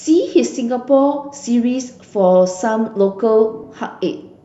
see his Singapore series for some local heartache